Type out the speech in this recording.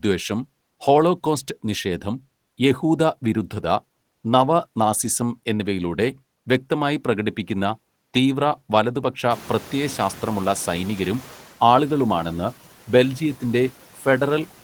holocaust നിഷേധം, യഹൂദ വിരുദ്ധത, നവ നാസിസം എന്നിവയിലൂടെ വ്യക്തമായി പ്രകടിപ്പിക്കുന്ന തീവ്ര വലതുപക്ഷ പ്രത്യയശാസ്ത്രമുള്ള സൈനികരും ആളുകളുമാണെന്ന് ബെല്‍ജിയത്തിന്റെ ഫെഡറല്‍